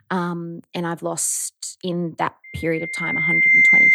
Um, and I've lost in that period of time 120